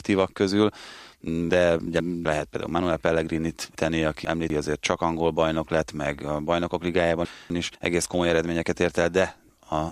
aktívak közül, de ugye lehet például Manuel Pellegrinit említeni, aki azért csak angol bajnok lett, meg a bajnokok ligájában is egész komoly eredményeket ért el, de a